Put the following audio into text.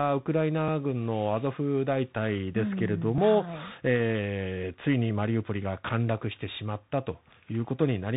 ウクライナ軍のアゾフ大隊ですけれども、うんはい、えー、ついにマリウポリが陥落してしまったということになり